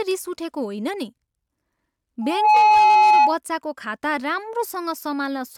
रिस उठेको होइन नि। ब्याङ्कले मैले मेरो बच्चाको खाता राम्रोसँग सम्हाल्न